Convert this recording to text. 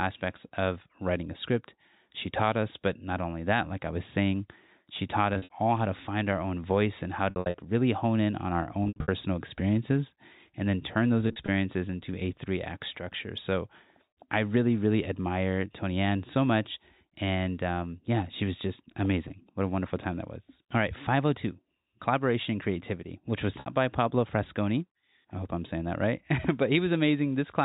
aspects of writing a script. She taught us, but not only that, like I was saying, she taught us all how to find our own voice and how to like really hone in on our own personal experiences and then turn those experiences into a three act structure. So I really, really admire Toni Ann so much. And um, yeah, she was just amazing. What a wonderful time that was. All right, 502 collaboration and creativity, which was taught by Pablo Frasconi. I hope I'm saying that right. but he was amazing. This